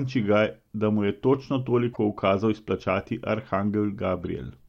Rančigaj, da mu je točno toliko ukazal izplačat arhangel Gabrijel.